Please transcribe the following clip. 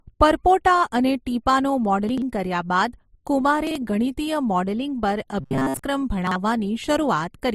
પરપોટા અને ટીપાંનું મૉડલિંગ કર્યા બાદ કુમારે ગણિતીય મૉડલિંગ પર અભ્યાસક્રમ ભણાવવાની શરૂઆત